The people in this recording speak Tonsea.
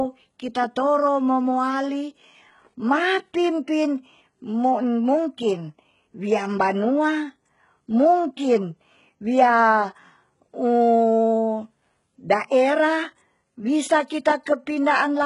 kita toro momuali mapimpin mo mungkin wiam banua mungkin wi daerah wisa kita kepindaan